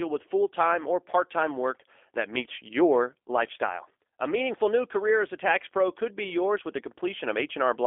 with full-time or part-time work that meets your lifestyle. A meaningful new career as a tax pro could be yours with the completion of H&R